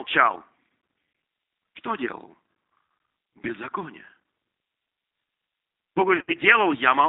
молчал. Что делал? Беззаконие. Бог говорит, ты делал, я